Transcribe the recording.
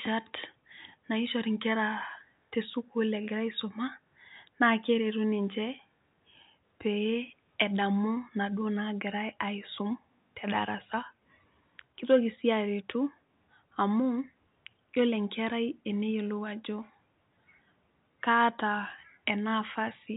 rishat naishori inkera tesukul egira aisuma naa keretu ninche pee edamu inaduo nagirae aisum te darasa kitoki sii aretu amuu yiolo enkerai eneyiolou ajo kaata ena afasi